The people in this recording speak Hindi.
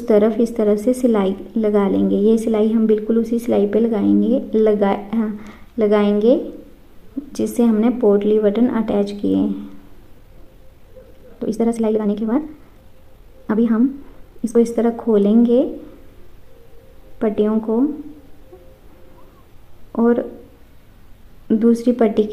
तरफ इस तरह से सिलाई लगा लेंगे ये सिलाई हम बिल्कुल उसी सिलाई पे लगाएंगे लगा हाँ, लगाएंगे जिससे हमने पोटली बटन अटैच किए हैं तो इस तरह सिलाई लगाने के बाद अभी हम इसको इस तरह खोलेंगे पट्टियों को और दूसरी पट्टी